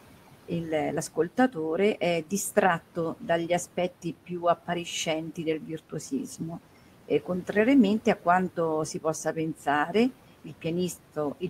il, l'ascoltatore è distratto dagli aspetti più appariscenti del virtuosismo, eh, contrariamente a quanto si possa pensare, il, il